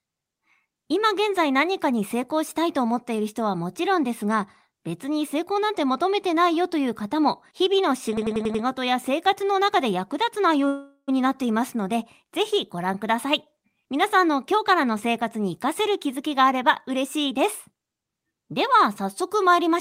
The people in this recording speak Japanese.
今現在何かに成功したいと思っている人はもちろんですが、別に成功なんて求めてないよという方も、日々の仕事や生活の中で役立つ内容になっていますので、ぜひご覧ください。皆さんの今日からの生活に活かせる気づきがあれば嬉しいです。では早速参りま